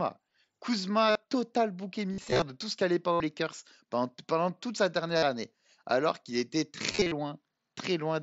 Kuzma, total bouc émissaire de tout ce qu'allait pas Lakers pendant, toute sa dernière année. Alors qu'il était très loin, très loin